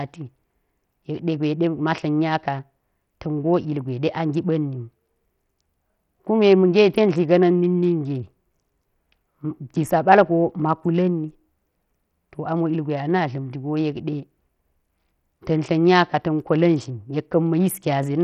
ndati. yekɗe gwe ɗe maa tla̱nya ka ta̱n ngo ilgwe ɗe a ngiɓa̱n ni wu. kume ma̱a̱ nge ten dli ga̱ana̱a̱n na̱k ninge, gis a baldo aa kula̱n ni, to ami wo ilgwe a na dla̱mto go yekɗe ta̱a̱ tla̱nya ka ta̱a̱ kola̱n zin, yek ka̱n sa̱yis gyazi na̱